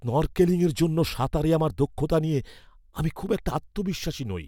স্নর্কেলিংয়ের জন্য সাঁতারে আমার দক্ষতা নিয়ে আমি খুব একটা আত্মবিশ্বাসী নই।